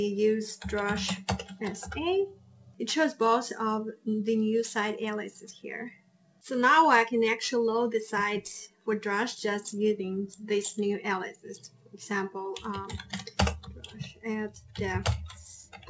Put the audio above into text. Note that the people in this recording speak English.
use Drush SA, it shows both of the new site aliases here. So now I can actually load the site for Drush just using these new aliases. For example, um, Drush add dev